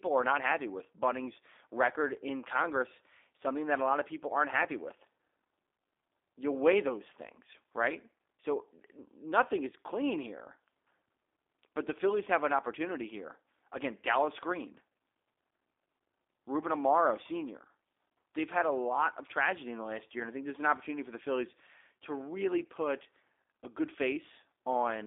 are not happy with bunning's record in congress something that a lot of people aren't happy with you weigh those things right so nothing is clean here but the Phillies have an opportunity here. Again, Dallas Green, Ruben Amaro Sr. They've had a lot of tragedy in the last year, and I think there's an opportunity for the Phillies to really put a good face on